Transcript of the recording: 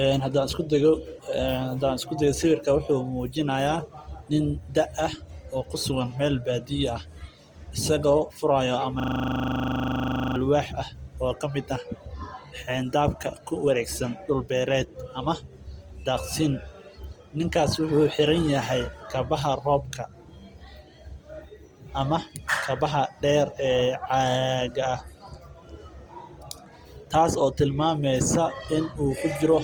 Hadaan isku dayo sawirka wuxuu mujinaaya nin daaha oo kusugan meel badiya ah asago oo furaaya oo kabaxaaya meel caag ah oo kujiro